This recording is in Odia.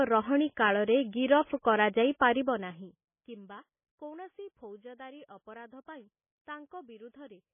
ରହଣିକାଳରେ ଗିରଫ୍ କରାଯାଇ ପାରିବ ନାହିଁ କିମ୍ବା କୌଣସି ଫୌଜଦାରୀ ଅପରାଧ ପାଇଁ ତାଙ୍କ ବିରୁଦ୍ଧରେ